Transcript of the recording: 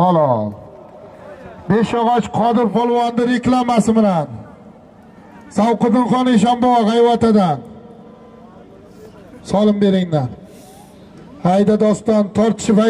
halol beshyog'och qodir polvonni reklamasi bilan savqiddinxon eshonbobo g'ayvatadan solim beringlar hayda doston tortishib